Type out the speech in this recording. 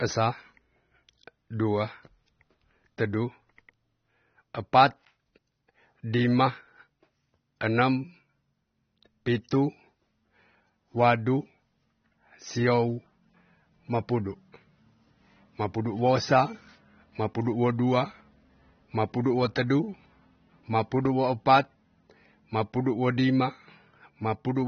Esa, dua, tedu. epat. dima. enem, pitu, wadu, siow, mapudu, mapudu wosa, mapudu wo dua, maoudu wo twdu, mapudu wo epat, mapudu wo dima, mapudu